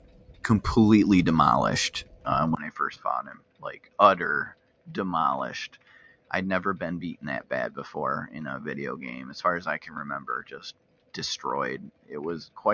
completely demolished uh, when I first fought him. Like, utter demolished. I'd never been beaten that bad before in a video game, as far as I can remember. Just destroyed. It was quite